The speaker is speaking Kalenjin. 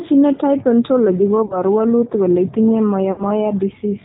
Phenotype Ontology koporu wolutik kole itinye Moyamoya disease.